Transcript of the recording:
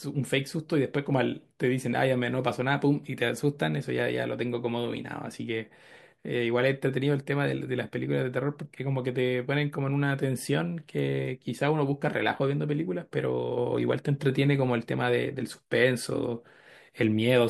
un fake susto y después como al- te dicen, ay, a mí no pasó nada, pum, y te asustan, eso ya, ya lo tengo como dominado. Así que eh, igual he entretenido el tema de, de las películas de terror porque como que te ponen como en una tensión que quizá uno busca relajo viendo películas, pero igual te entretiene como el tema de- del suspenso, el miedo,